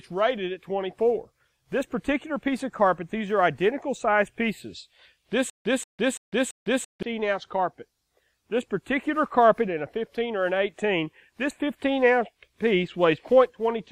it's rated at 24. This particular piece of carpet, these are identical size pieces. This 15 ounce carpet. This particular carpet in a 15 or an 18, this 15 ounce piece weighs 0.22